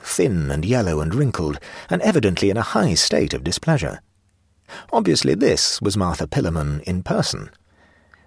thin and yellow and wrinkled, and evidently in a high state of displeasure. Obviously, this was Martha Pillerman in person.